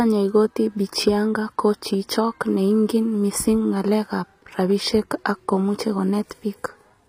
Nyaigoti Bichianga ko chichok neingin missing ngalekab rabishek ak komuche konet bik.